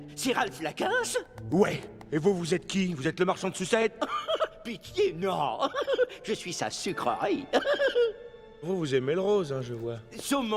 C'est Ralph Lacasse Ouais. Et vous, vous êtes qui Vous êtes le marchand de sucettes Pitié, non Je suis sa sucrerie Vous, vous aimez le rose, hein, je vois. Saumon,